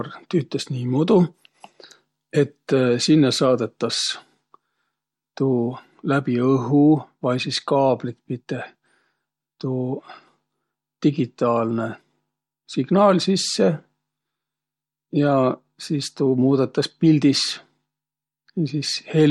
tüütäs niimuudu, et sinnäq saadõtas tuu läbi õhu vai sis kaablit piteh tuu digitaalnõ signaal sisse ja sis tuu muudõtas pildis ja sis